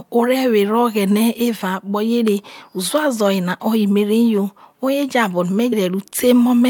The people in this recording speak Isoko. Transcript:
ja bo̱ no̱